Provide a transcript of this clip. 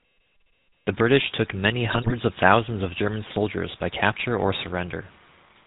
The British took many hundreds of thousands of German soldiers by capture or surrender.